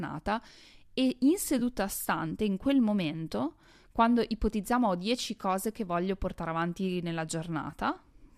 giornata e in seduta stante, in quel momento, quando ipotizziamo ho 10 cose che voglio portare avanti nella giornata,